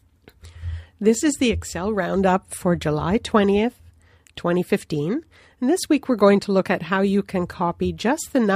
This is the Excel Roundup for July 20th, 2015. And this week we're going to look at how you can copy just the